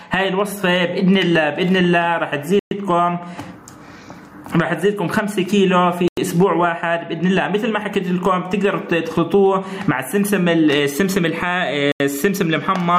هاي الوصفه باذن الله باذن الله راح تزيدكم راح تزيدكم 5 كيلو في اسبوع واحد باذن الله مثل ما حكيت لكم بتقدروا تخلطوه مع السمسم السمسم الحا السمسم المحمص